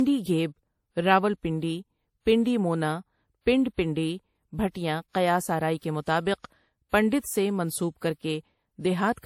پنڈی گھیب راولپنڈی پنڈی مونا پنڈ پنڈی بھٹیاں قیاس آرائی کے مطابق پنڈت سے منسوب کرکے دیہات